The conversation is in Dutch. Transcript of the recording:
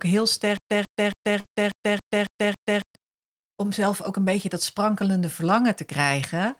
heel sterk om zelf ook een beetje dat sprankelende verlangen te krijgen.